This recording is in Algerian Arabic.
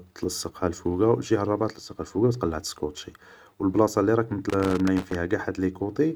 تلسقها من فوقا, و جيها الرابعة تلسقها من فوقا و تقلع تسكوتشي, و البلاصة اللي راك ملايم فيها قاع هاد لي كوطي,